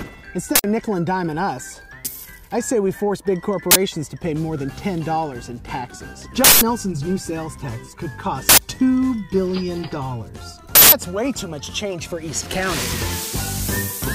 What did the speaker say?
Instead of nickel and diming us, I say we force big corporations to pay more than $10 in taxes. John Nelson's new sales tax could cost $2 billion. That's way too much change for East County.